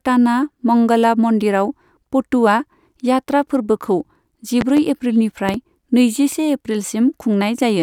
पटाना मंगला मन्दिरआव, पटुआ यात्रा फोरबोखौ जिब्रै एप्रिलनिफ्राय नैजिसे एप्रिल सिम खुंनाय जायो।